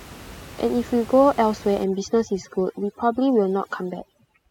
and if we go elsewhere and business is good we probably will not come back